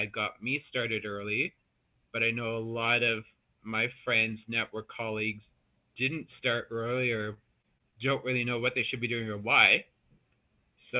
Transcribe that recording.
got me started early, but I know a lot of my friends, network colleagues didn't start early or don't really know what they should be doing or why.